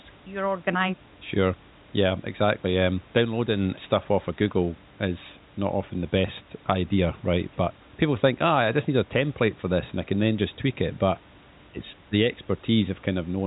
for your organisation. Sure. Yeah, exactly. Um, downloading stuff off of Google is not often the best idea, right? But people think, ah, oh, I just need a template for this and I can then just tweak it. But it's the expertise of kind of knowing